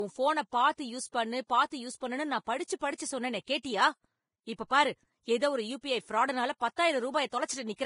உன் ஃபோன பாத்து யூஸ் பண்ணு பாத்து யூஸ் பண்ணுன்னு நான் படிச்சு படிச்சு சொன்னேனே கேட்டியா. இப்பப் பாரு ஏதோ ஒரு யுபிஐ ஃப்ராடுனால பத்தாயிரம் ரூபாய தொலச்சுட்டு நிக்குற.